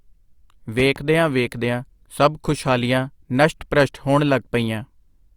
ਵੇਖਦਿਆਂ ਵੇਖਦਿਆਂ ਸਭ ਖੁਸ਼ਹਾਲੀਆਂ ਨਸ਼ਟ-ਭ੍ਰਸ਼ਟ ਹੋਣ ਲਗ ਪਈਆਂ.